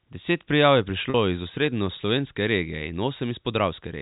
Deset prijav je prišlo iz osrednjeslovenske regije in osem iz podravske